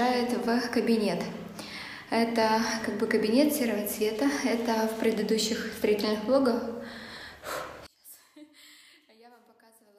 в кабинет. Это как бы кабинет серого цвета. Это в предыдущих строительных блогах Я вам показывала